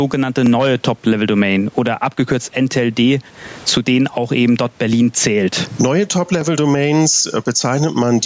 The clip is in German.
sogenannte neue Top-Level-Domain oder abgekürzt NTLD? zu denen auch eben dort Berlin zählt. Neue Top-Level-Domains äh, bezeichnet man